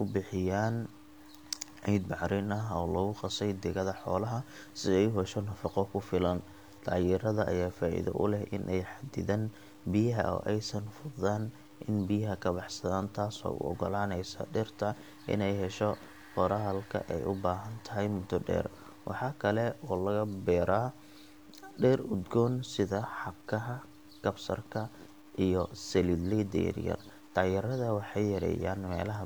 ku buuxiyaan ciid bacrin ah oo lagu qasay digada xoolaha si ay u hesho nafaqo ku filan. Taayirada ayaa faa’iido u leh in ay xaddidaan biyaha oo aysan fududaan in biyaha ka baxsadaan, taasoo u oggolaanaysa dhirta inay hesho qoyaanka ay u baahan tahay muddo dheer. Waxaa kale oo lagu beeraa dhir udgoon sida xabkaha, kabsarka iyo saliidleyda yaryar. Taayirrada waxay yareeyaan meelaha